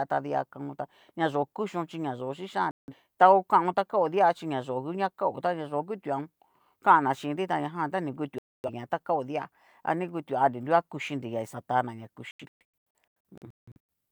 ta di'a kaon ta nayo'o kushíon xhi nayó kixannri ta hokaon ta kao di'a chí na yo'o u na kao ta nayó kutiaon kana xhinrii, tanajan ta ni kutuanri na ta kao dia a ni kutuanri nujuan kuxhínri xatana na kuxhínri u jum,